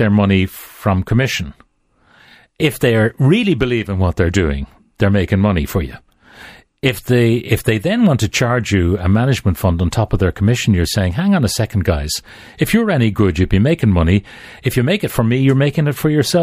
their money from commission. If they really believe in what they're doing, they're making money for you. If they if they then want to charge you a management fund on top of their commission, you're saying, hang on a second, guys. If you're any good, you'd be making money. If you make it for me, you're making it for yourselves